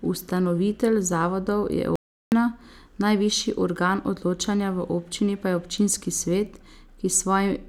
Ustanovitelj zavodov je občina, najvišji organ odločanja v občini pa je občinski svet, ki svojih